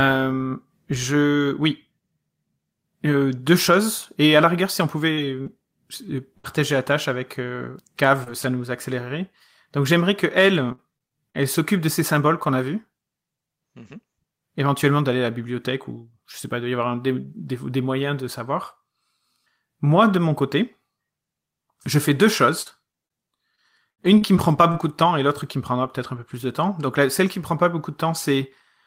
euh, Je... Oui. Euh, deux choses, et à la rigueur si on pouvait euh, partager la tâche avec euh, Cave, ça nous accélérerait. Donc j'aimerais que elle, elle s'occupe de ces symboles qu'on a vus. Mhm éventuellement d'aller à la bibliothèque ou je sais pas, il doit y avoir des, moyens de savoir. Moi, de mon côté, je fais deux choses. Une qui me prend pas beaucoup de temps et l'autre qui me prendra peut-être un peu plus de temps. Donc celle qui me prend pas beaucoup de temps, c'est